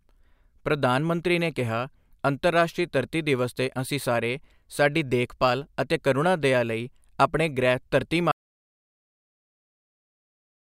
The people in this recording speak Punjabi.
ਪ੍ਰਧਾਨ ਮੰਤਰੀ ਨੇ ਕਿਹਾ, ਅੰਤਰਰਾਸ਼ਟਰੀ ਧਰਤੀ ਦਿਵਸ ਤੇ ਅਸੀਂ ਸਾਰੇ, ਸਾਡੀ ਦੇਖਭਾਲ਼ ਅਤੇ ਕਰੁਣਾ ਦਇਆ ਲਈ ਆਪਣੇ ਗ੍ਰਹਿ ਧਰਤੀ